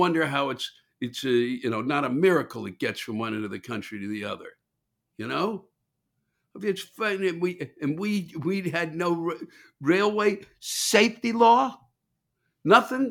wonder how it's it's a you know not a miracle it gets from one end of the country to the other, you know its and we and we we had no railway safety law, nothing,